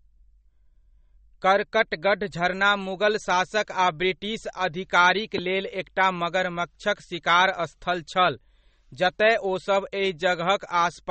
करकटगढ़ झरना मुगल शासक आ ब्रिटिश अधिकारीक लेल एकटा मगरमच्छक शिकार स्थल छल, जतय ओसभ एहि जगहक